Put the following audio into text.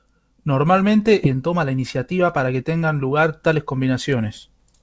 Normalmente quien toma la iniciativa para que tengan lugar tales combinaciones.